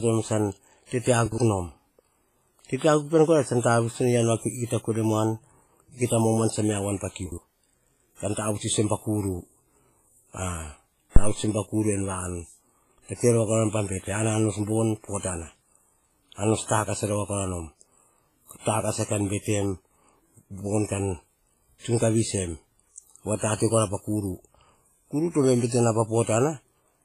nata tsa tete akuk nom tete akuk pean kora, tsa tavuts tsan yiu nom ma kure muan, kita mo muan pats tsa me awan pa kiu. Ka tavuts sisio nom pa kure, tavuts tsan waem pa kura en vanu. Tete rova koraim pa bete, ana nos bon potana, anos takasa rova koraim nom, takasa ka betem, bon ka tsun. kavis sem. To tate kora pa kuru, kuru to bete na pa pota na